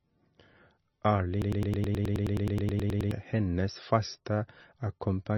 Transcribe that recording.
Erling hennes faste